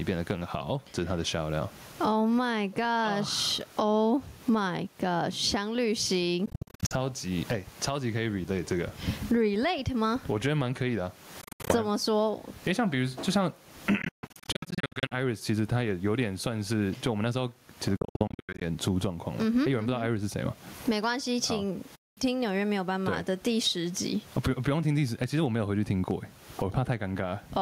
你变得更好。这是他的笑料。Oh my gosh! Oh my gosh! 想旅行，超级哎，超级可以 relate 这个 relate 吗？我觉得蛮可以的。怎么说？哎，像比如，就像。就像之前有跟 Iris，其实他也有点算是，就我们那时候其实沟通就有点出状况了。嗯哼。有人不知道 Iris 是谁吗？没关系，请听《纽约没有斑马》的第十集。不不用听第十，哎，其实我没有回去听过，哎，我怕太尴尬。哦，